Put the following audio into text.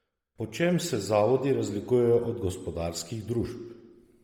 Po čem se zavodi razlikujejo od gospodarskih družb?